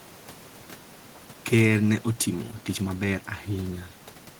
Ker ne otimo tich maber ahinya.